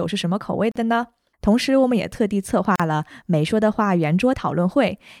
是什么口味的呢？同时，我们也特地策划了《没说的话》圆桌讨论会，